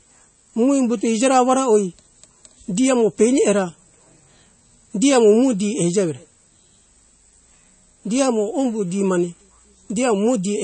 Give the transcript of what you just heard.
mumu umbuto ijera awara hoi di amo peni era di amo umo di eija evire di amo ombu di mane di amo mo di